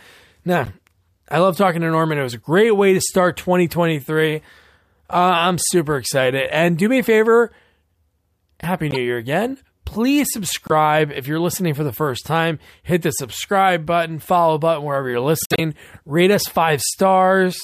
nah, I love talking to Norman. It was a great way to start 2023. Uh, I'm super excited. And do me a favor Happy New Year again. Please subscribe if you're listening for the first time. Hit the subscribe button, follow button wherever you're listening. Rate us five stars.